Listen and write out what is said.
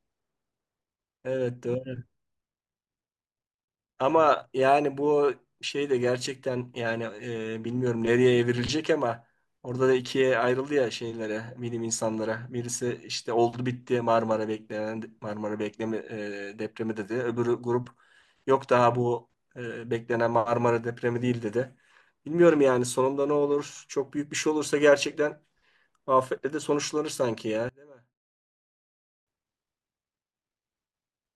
Evet doğru. Ama yani bu şey de gerçekten yani e, bilmiyorum nereye evrilecek ama orada da ikiye ayrıldı ya şeylere, bilim insanlara. Birisi işte oldu bitti Marmara beklenen Marmara bekleme e, depremi dedi. Öbürü grup yok daha bu e, beklenen Marmara depremi değil dedi. Bilmiyorum yani sonunda ne olur? Çok büyük bir şey olursa gerçekten afetle de sonuçlanır sanki ya, değil mi?